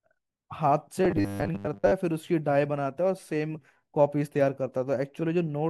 हाथ से डिजाइन करता है फिर उसकी डाई बनाता है और सेम कॉपीज तैयार करता था एक्चुअली जो नोट